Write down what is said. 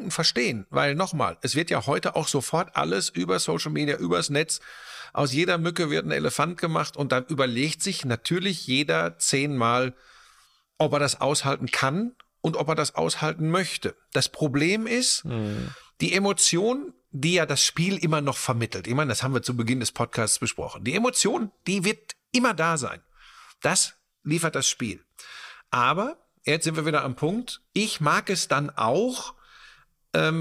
verstehen, weil nochmal, es wird ja heute auch sofort alles über Social Media, übers Netz, aus jeder Mücke wird ein Elefant gemacht und dann überlegt sich natürlich jeder zehnmal, ob er das aushalten kann und ob er das aushalten möchte. Das Problem ist, mhm. die Emotion, die ja das Spiel immer noch vermittelt. Ich meine, das haben wir zu Beginn des Podcasts besprochen. Die Emotion, die wird immer da sein. Das liefert das Spiel. Aber jetzt sind wir wieder am Punkt, ich mag es dann auch, ähm,